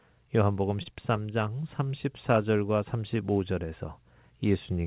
요한복음 13장 34절과 35절에서 예수님께서